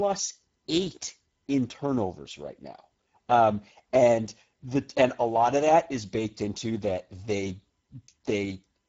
plus eight in turnovers right now. Um, and the and a lot of that is baked into that they they